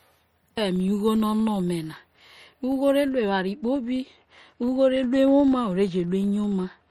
Eme ugho ono me na, ugho re lu eware kpobi ugho re lu ewoma